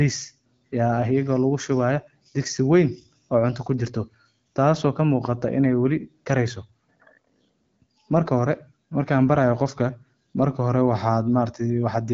baris ayago lagu shubayo dogsi wan, oo cunta ku jirtoh taas oo ka muqtoh ina ay wali kariysoh, marka hore marka barayo qofka marka hore wax markata wax